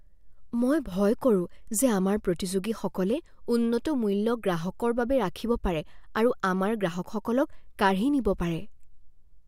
মই ভয় কৰো যে আমাৰ প্ৰতিযোগীসকলে উন্নত মূল্য গ্ৰাহকৰ বাবে ৰাখিব পাৰে আৰু আমাৰ গ্ৰাহকসকলক কাঢ়ি নিব পাৰে।